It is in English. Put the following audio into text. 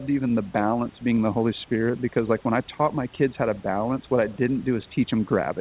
even the balance being the Holy Spirit because, like, when I taught my kids how to balance, what I didn't do is teach them gravity.